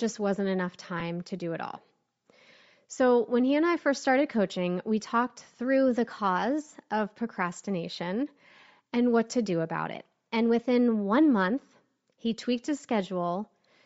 just wasn't enough time to do it all. So, when he and I first started coaching, we talked through the cause of procrastination and what to do about it. And within one month, he tweaked his schedule